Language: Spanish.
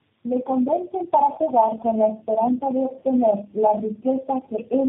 Le convencen para jugar, con la esperanza de obtener la riqueza que ella